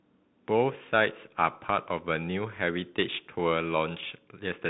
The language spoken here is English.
both sites are part of a new heritage tour launched